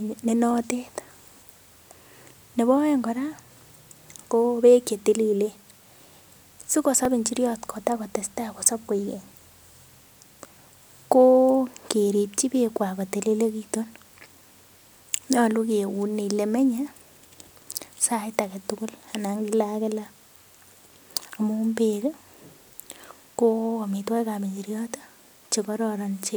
ne notet, nebo aeng kora, ko beek che tililen, sikosop njiriot kota kotestai kosop koek keny, ko keripchi beekwak kotililekitun, nyalu keun ele menye sait ake tugul anan kila ak kila amun beek ii, ko amitwogikab njiriot che kororon che